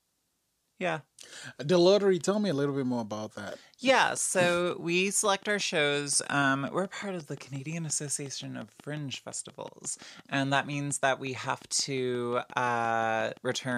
Yeah. the lottery. tell me a little bit more about that. Yeah, so we select our shows. Um, we're part of the Canadian Association of Fringe Festivals, and that means that we have to uh, return